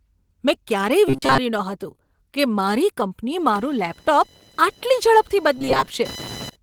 મેં ક્યારેય વિચાર્યું નહોતું કે મારી કંપની મારું લેપટોપ આટલી ઝડપથી બદલી આપશે!